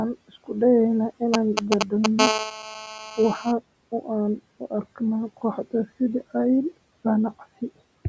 isku dayeynaa inaan beddelno waaxda oo aan u aragno kooxaha sidii il ganacsi.